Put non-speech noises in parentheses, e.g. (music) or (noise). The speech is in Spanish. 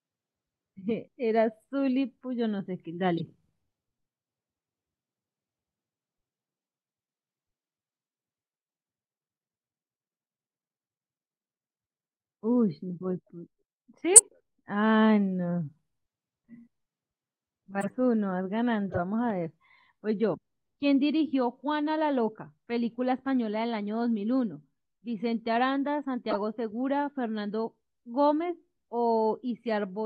(laughs) era Zully, pues yo no sé qué. Dale. Uy, no voy. por- ¿Sí? Ah, no. Vas uno, vas ganando. Vamos a ver. Pues yo. ¿Quién dirigió Juana la Loca? Película española del año 2001, Vicente Aranda, Santiago Segura, Fernando Gómez o Isiar